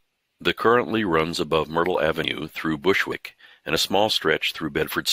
The currently runs above Myrtle Avenue through Bushwick and a small stretch through